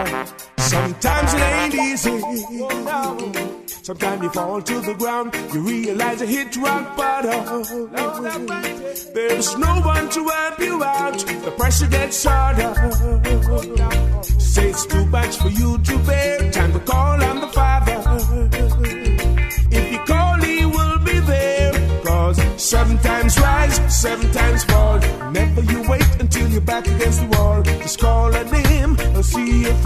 Sometimes it ain't easy. Sometimes you fall to the ground, you realize you hit rock bottom. There's no one to help you out, the pressure gets harder. Say it's too much for you to bear. Seven times rise, seven times fall. Never you wait until you're back against the wall. Just call a name, i will see you